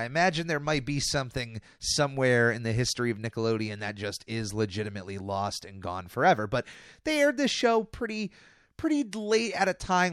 imagine there might be something somewhere in the history of Nickelodeon that just is legitimately lost and gone forever. But they aired this show pretty pretty late at a time